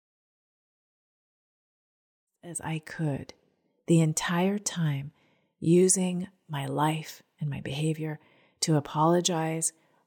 and I grew up as fast as I could the entire time using my life and my behavior to apologize